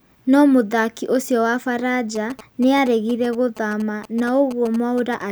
No mũthaki ũcio wa faraja nĩaregire gũthama naũguo Mwaũra